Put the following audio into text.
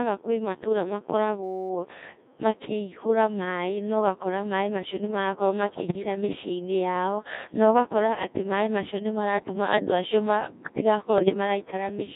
kwĩ matũra makoragwo makĩihũra maĩ na ũgakora maĩ macio nĩ marakorwo makĩingĩra mĩciĩ-inĩ yao, na ũgakora atĩ maĩ macio nĩ maratũma andũ acio matigakorwo nĩ maraikara